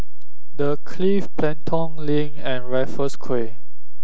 The Clift Pelton Link and Raffles Quay